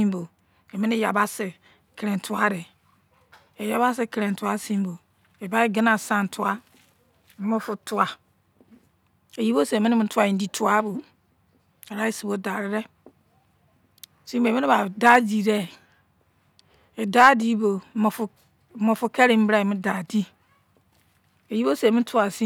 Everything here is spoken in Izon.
bo emine yibasi keren tuwadei e yibasi keren tuwasein bo eba egina san towa, mufu tuwa eyibosei emi mo tua ending tuwa bo rice sei bo dari de aniebo emineba dadibe edabibo mufu kerimi pra emu dabibe indi kpo emu tuwa